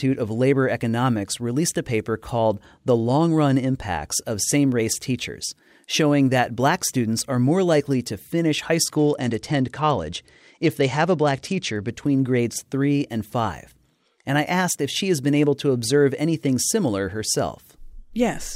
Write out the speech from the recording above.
of Labor Economics released a paper called The Long Run Impacts of Same Race Teachers, showing that black students are more likely to finish high school and attend college if they have a black teacher between grades 3 and 5 and I asked if she has been able to observe anything similar herself. Yes,